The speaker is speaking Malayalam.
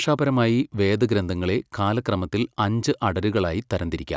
ഭാഷാപരമായി, വേദഗ്രന്ഥങ്ങളെ കാലക്രമത്തിൽ അഞ്ച് അടരുകളായി തരംതിരിക്കാം.